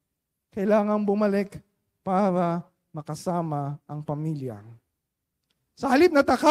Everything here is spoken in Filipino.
Kailangan bumalik para makasama ang pamilya. Sa halip na